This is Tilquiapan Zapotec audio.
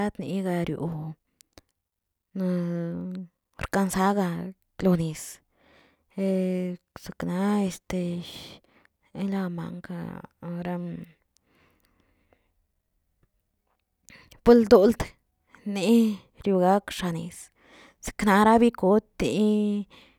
di badiogon na bkarzagal tlonis zakna en lamanka poldolt neꞌ riogak xenis, zeknara bikote-